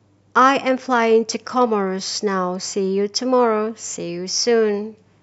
I am flying to Comoros now see you tomorrow see you soon